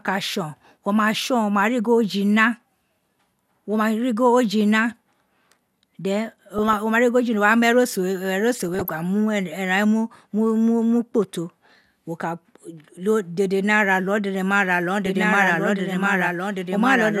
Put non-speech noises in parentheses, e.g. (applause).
ka tsọn, wo ma tsọn wo ma ri gin o jina than o ma ri gin (hesitation) it ẹroso wei wo ka mu ẹran we mu kpoto, wo ka le dede na ra, lọ dede ma ra, lọ dede ma ra, lọ dede ma